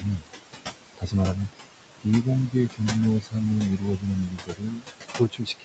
다시 말하면 비공개 경로상에 이루어지는 일들을 노출시키거나